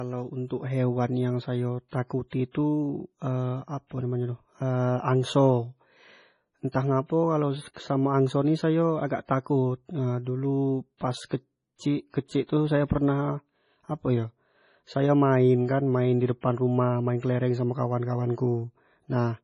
kalo untuk hewan yang sayo takuti tu apo namo nyo angso, entah ngapo kalo samo angso ni sayo agak takut dulu pas kecik-kecik tu sayo pernah apo iyo sayo main kan, main di depan rumah, main kelereng samo kawan ku nah